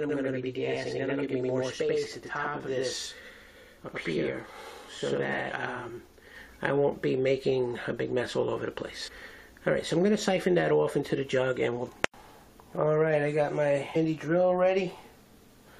I'm going to be degassing. That'll give me more space at the top of this up here so that um, I won't be making a big mess all over the place. Alright, so I'm going to siphon that off into the jug and we'll Alright, I got my handy drill ready.